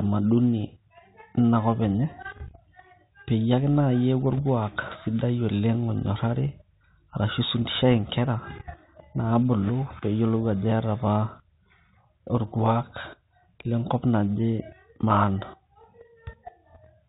tamaduni leinakop enye, pee eeku orkuak sidi oleng' onyorari, arashu ifundishai inkera naa bulu peee eyiolou ajo eetae apa orkuak lenkop naje.